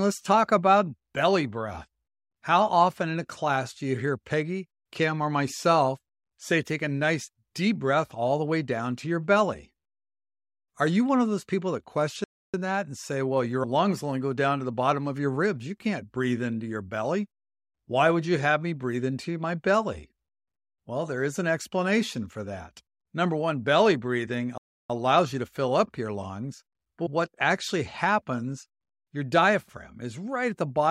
let's talk about belly breath. How often in a class do you hear Peggy, Kim, or myself say, take a nice deep breath all the way down to your belly? Are you one of those people that question that and say, well, your lungs only go down to the bottom of your ribs? You can't breathe into your belly. Why would you have me breathe into my belly? Well, there is an explanation for that. Number one, belly breathing allows you to fill up your lungs. But what actually happens your diaphragm is right at the bottom